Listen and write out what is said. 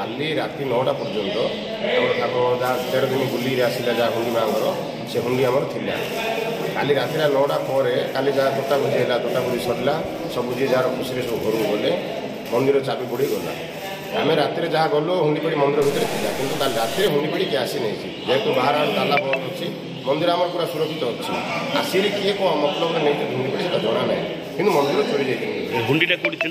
কালি রাতে নটা পর্যন্ত আমার ঠাকুর যা তের দিন বুলিয়ে আসলে যা হুন্ডি মাঙ্কর সে হুন্ডি আমার লা কালি রাতে নটা পরে কালি যা তোটা বুঝি হল তোটা বুঝি সরলা সবু যে যার খুশি সব ঘর গলে মন্দির চাপি পড়ে গলা আমি রাতে যা গলু হুন্ডিপাড়ি মন্দির ভিতরে লা কিন্তু কাল রাতে হুন্ডিপাড়ি কে আসি নাই যেহেতু বাহার তালা বন্ধ অছি ମନ୍ଦିର ଆମର ପୁରା ସୁରକ୍ଷିତ ଅଛି ଆସିଲେ କିଏ କ'ଣ ମତଲବରେ ନେଇକି ଧୁଣ୍ଡି ପଡ଼େ ସେଟା ଜଣା ନାହିଁ କିନ୍ତୁ ମନ୍ଦିର ଚୋରି ଯାଇଛନ୍ତି ହୁଣ୍ଡିଟା କେଉଁଠି